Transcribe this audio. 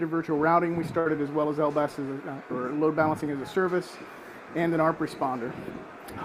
virtual routing we started, as well as LBaaS as a, or load balancing as a service, and an ARP responder